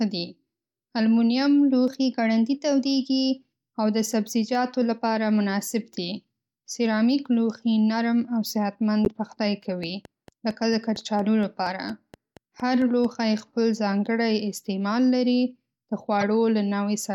دي. المونیم لوښي ګړندي تودېږي او د سبزیجاتو لپاره مناسب دي. سیرامیک لوښي نرم او صحتمند پخلی کوي، لکه د کچالو لپاره. هر لوښی خپل ځانګړی استعمال لري، د خواړو له نوع